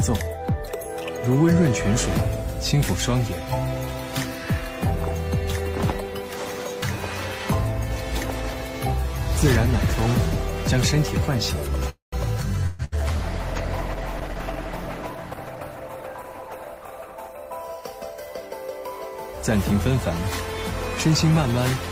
奏，如温润泉水，轻抚双眼。自然暖风将身体唤醒，暂停纷繁，身心慢慢